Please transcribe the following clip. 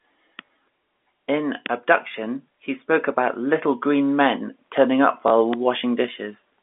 In "Abduction" he spoke about little green men turning up while washing dishes.